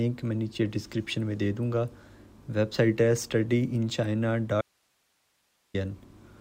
link میں نیچے description میں دے دوں گا ویب سائٹ ہے study in China dot N